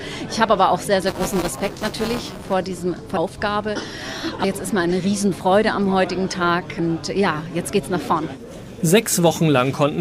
Ich habe aber auch sehr, sehr großen Respekt natürlich vor, diesem, vor Aufgabe. jetzt ist mir eine Riesenfreude am heutigen Tag und ja, jetzt geht's nach vorn. Sechs Wochen lang konnten